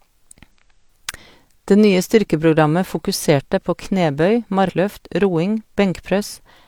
Det nye styrkeprogrammet fokuserte på knebøy, markløft, roing, benkpress,